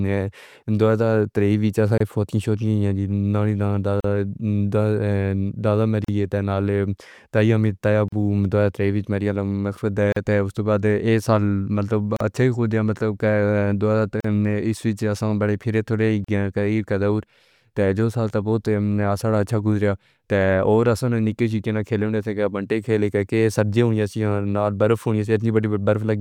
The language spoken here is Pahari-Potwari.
نہیں ہوتا تھا۔ جیسے ہی پہنچی، سوچیں جی نانی دا دا دا مری ہے، تینال طیابو تیا بو دو ہزار تین میں مر یالا تھا۔ اس کے بعد یہ سال مطلب اچھے گزرا، دو ہزار عیسویں میں برف تھوڑی تھی، کیرکداوور تھا جو سال بہت اچھا گزرا تھا۔ اس نے نیچے جگہ نہ کھیلنے سے بنٹے کھیل کے سبزیاں ہوتی ہیں، سیال برف ہوتی ہے جی، بڑی برفی لگی